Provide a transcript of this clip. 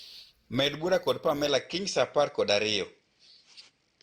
Med bura kod Pamela kiny saaaparb kod ariyo